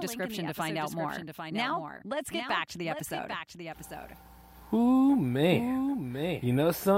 link in the episode description to find out more. Now, let's get back to the episode. Ooh, man.